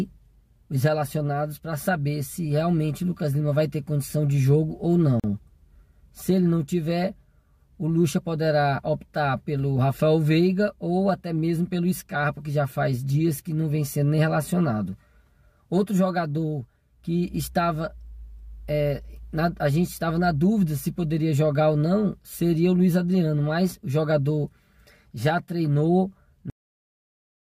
os relacionados para saber se realmente Lucas Lima vai ter condição de jogo ou não. Se ele não tiver, o Lucha poderá optar pelo Rafael Veiga ou até mesmo pelo Scarpa, que já faz dias que não vem sendo nem relacionado. Outro jogador que estava. É, na, a gente estava na dúvida se poderia jogar ou não, seria o Luiz Adriano, mas o jogador já treinou,